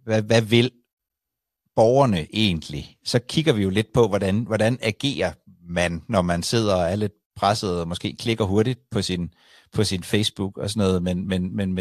hvad, hvad vil borgerne egentlig, så kigger vi jo lidt på, hvordan, hvordan agerer man, når man sidder og er lidt presset og måske klikker hurtigt på sin, på sin Facebook og sådan noget, men, men, men med,